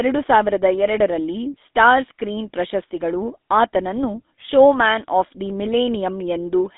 ಎರಡು ಸಾವಿರದ ಎರಡರಲ್ಲಿ ಸ್ಟಾರ್ ಸ್ಕ್ರೀನ್ ಪ್ರಶಸ್ತಿಗಳು ಆತನನ್ನು 'ಶೋಮ್ಯಾನ್ ಆಫ್ ದಿ ಮಿಲೇನಿಯಮ್' ಎಂದು